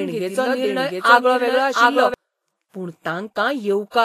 घेतिल्लो देणगेचो निर्णय आगळो वेगळो आशिल्लो, पूण तांकां येवकार